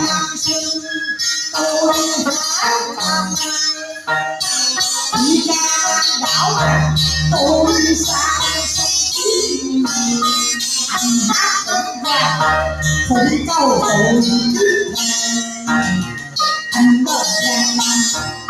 thành ba tấn và bạc phủ cầu thành bờ vàng